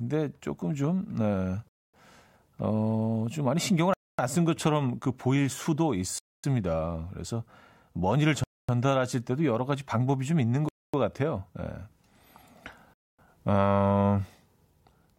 근데 조금 좀 네. 어, 좀 많이 신경을 안 쓴 것처럼 그 보일 수도 있습니다. 그래서 머니를 전달하실 때도 여러 가지 방법이 좀 있는 것 같아요. 네. 어,